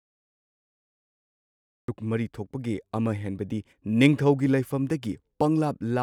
ꯁꯔꯨꯛ ꯃꯔꯤ ꯊꯣꯛꯄꯒꯤ ꯑꯃ ꯍꯦꯟꯕꯗꯤ ꯅꯤꯡꯊꯧꯒꯤ ꯂꯩꯐꯝ ꯗꯒꯤ ꯄꯡꯂꯥꯞ